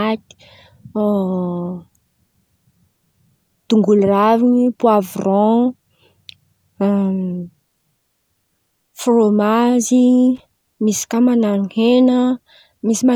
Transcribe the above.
dongolo raviny, poaviron, fromazy, misy kà man̈ano hena misy